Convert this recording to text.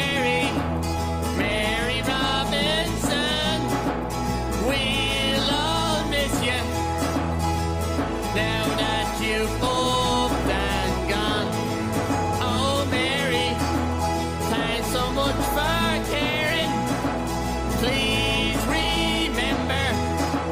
Mary, Mary Robinson, we'll all miss you. Now that you've